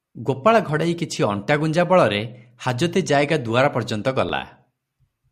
ଗୋପାଳ ଘଡ଼େଇ କିଛି ଅଣ୍ଟାଗୁଞ୍ଜା ବଳରେ ହାଜତି ଜାଏଗା ଦୁଆର ପର୍ଯ୍ୟନ୍ତ ଗଲା ।